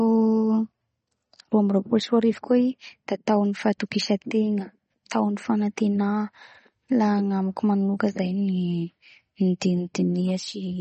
roa amby ropolo sy roa arivo koa i e da tao ny fahatokisa tegna tao ny fanatena la agnamiko manoka zay la dinidinihy sy